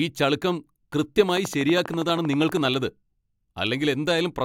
ചളുക്കം കൃത്യമായി ശെരിയാക്കുന്നതാണ് നിങ്ങൾക്ക്‌ നല്ലത്, അല്ലെങ്കിൽ എന്തായാലും